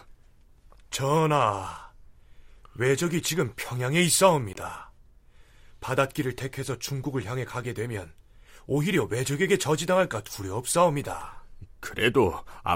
전하, 왜적이 지금 평양에 있사옵니다. 바닷길을 택해서 중국을 향해 가게 되면 오히려 왜적에게 저지당할까 두렵사옵니다. 그래도